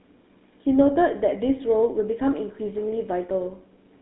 he noted that this role will become increasingly vital